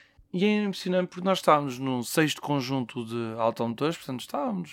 E é impressionante porque nós estávamos num sexto conjunto de automotores, portanto estávamos